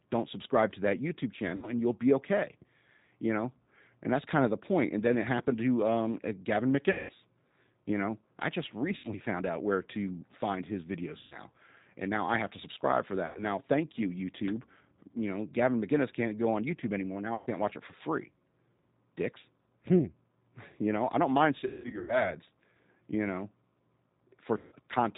don't subscribe to that YouTube channel and you'll be okay. You know, and that's kind of the point. And then it happened to um, uh, Gavin McInnes. You know, I just recently found out where to find his videos now and now I have to subscribe for that. Now, thank you, YouTube. You know, Gavin McInnes can't go on YouTube anymore. Now can't watch it for free. Dicks. Hmm. You know, I don't mind sitting through your ads, you know, for content